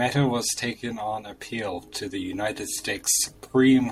matter was taken on appeal to the United States Supreme